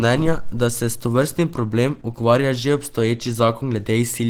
mnenja, da se s tovrstnim problem ukvarja že obstoječi zakon glede